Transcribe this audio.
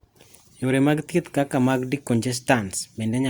Yore mag thieth kaka mag decongestants bende